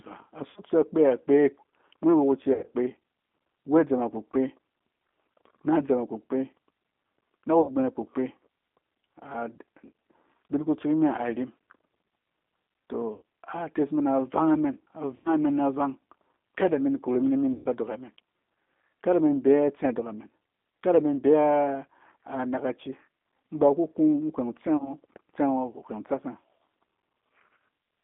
awu use tsu akpea akpegwerhu wekuci akpe wedem akpenadzem akpukpe nakugbirhi kpukpɛ ubin kutsu nimioha arim to atesmen a vangha men vangha vangha kada umen korhumen ni mine gu dokamen kada men beya atse adokamen kada men beya a nakaci ubawu kuku ngho gweng utsengho. utsengho gweeng utsaka